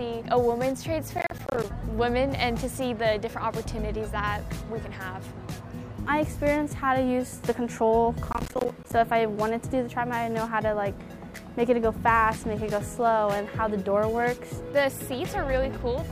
see a women's trades fair for women and to see the different opportunities that we can have. I experienced how to use the control console, so if I wanted to do the tram, I know how to like make it go fast, make it go slow, and how the door works. The seats are really cool.